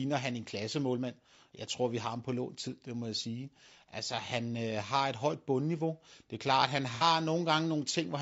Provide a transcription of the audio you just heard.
ligner han en klassemålmand. Jeg tror, vi har ham på lån tid, det må jeg sige. Altså, han øh, har et højt bundniveau. Det er klart, han har nogle gange nogle ting, hvor